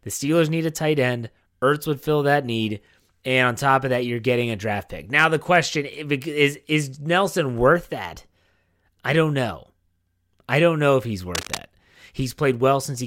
The Steelers need a tight end. Ertz would fill that need. And on top of that, you're getting a draft pick. Now the question is is Nelson worth that? I don't know. I don't know if he's worth that. He's played well since he